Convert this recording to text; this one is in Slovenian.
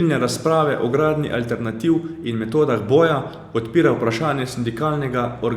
razprave o gradnji alternativ in metodah boja, odpira vprašanje sindikalnega